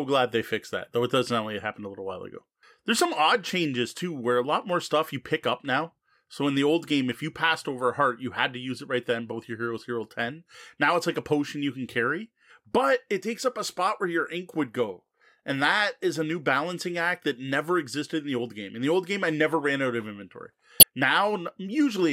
glad they fixed that, though it does not only happen a little while ago. There's some odd changes too, where a lot more stuff you pick up now. So in the old game, if you passed over a heart, you had to use it right then. Both your heroes hero ten. Now it's like a potion you can carry, but it takes up a spot where your ink would go. And that is a new balancing act that never existed in the old game. In the old game, I never ran out of inventory. Now, usually